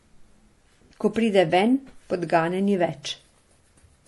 Ko pride ven, podgane ni več.